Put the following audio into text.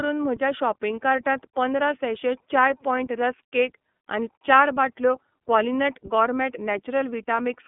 करून म्हज्या शॉपिंग कार्टांत पंदरा sachet chai point rusk cake आनी चार बाटल्यो क्वॉलिनट गॉरमेट नेचरल व्हिटा मिक्स